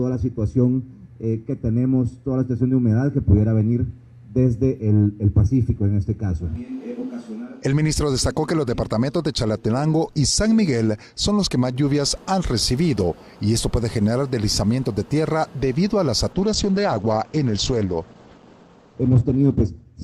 toda la situación que tenemos, toda la situación de humedad que pudiera venir desde el, Pacífico en este caso. El ministro destacó que los departamentos de Chalatenango y San Miguel son los que más lluvias han recibido y esto puede generar deslizamientos de tierra debido a la saturación de agua en el suelo. Hemos tenido pues